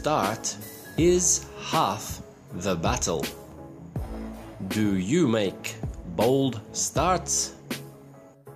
start is half the battle. Do you make bold starts?